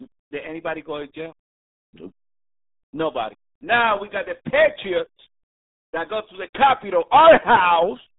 Did anybody go to jail? Nope. Nobody. Now we got the Patriots that go to the Capitol, our house,